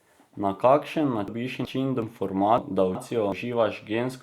Na kakšen način dobiš informacijo, da uživaš gensko